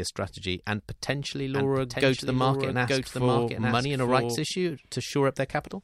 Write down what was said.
strategy, and potentially, Laura, go to the market and ask for money in a rights issue to shore up their capital?